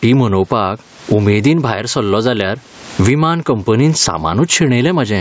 मनोवपाक उमेदीन भायर सल्लों जाल्यार विमान कंपनीन सामानूच शेणयलें म्हाजें.